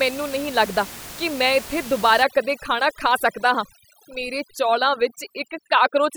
ਮੈਨੂੰ ਨਹੀਂ ਲੱਗਦਾ ਕੀ ਮੈਂ ਇੱਥੇ ਦੁਬਾਰਾ ਕਦੇ ਖਾਣਾ ਖਾ ਸਕਦਾ ਹਾਂ, ਮੇਰੇ ਚੌਲਾਂ ਵਿੱਚ ਇੱਕ ਕਾਕਰੋਚ